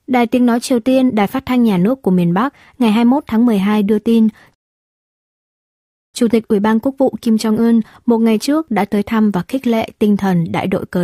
Đài tiếng nói Triều Tiên, đài phát thanh nhà nước của miền Bắc, ngày 21 tháng 12 đưa tin Chủ tịch Ủy ban Quốc vụ Kim Jong-un một ngày trước đã tới thăm và khích lệ tinh thần đại đội cờ